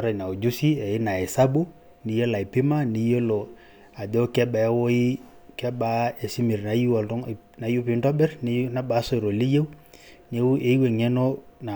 ina ujuzi oina esabu, niyiola aipima, niyiolo ajoo kebaa ewuoi...kebaa esimiti nayieu pee intobirr, nebaa isoito liyieu, neaku eyieu eng'eno